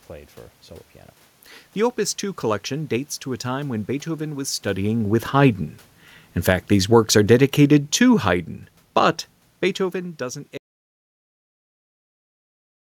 played for solo piano. The Opus 2 collection dates to a time when Beethoven was studying with Haydn. In fact, these works are dedicated to Haydn, but Beethoven doesn't teacher,